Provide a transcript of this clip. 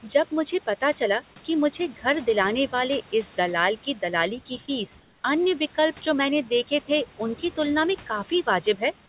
जब मुझे पता चला कि मुझे घर दिलाने वाले इस दलाल की दलाली की फ़ीस अन्य विकल्प जो मैंने देखे थे, उनकी तुलना में काफ़ी वाजिब है